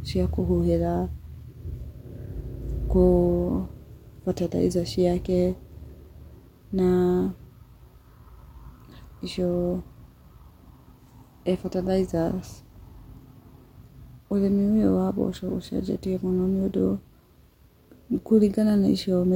cia kũhuhĩra, kũhe bataraitha ciake, na icio bataraitha, ũrĩmi-inĩ ũyũ wa mboco ũcenjetie mũno, nĩũndũ kũringana na icio